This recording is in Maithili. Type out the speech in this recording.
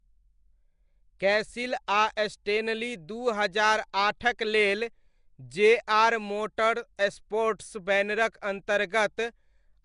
कैसिल आ स्टेनली दू हजार आठक लेल जे.आर. मोटरस्पोर्ट्स बैनरक अन्तर्गत